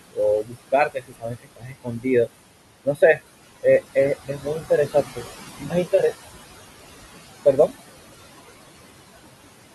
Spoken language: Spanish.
o buscarte si saben que estás escondido. No sé, eh, eh, es muy interesante. Más interés, ¿perdón?